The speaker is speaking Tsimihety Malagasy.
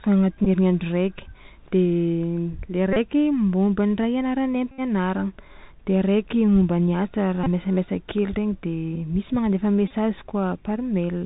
agnatin'ny herignandro raiky de le raiky momba ny raha ianarana any am-pianaragna de raiky momba ny asa raha miasamiasa kely regny de misy magnandefa mesazy koa par mail.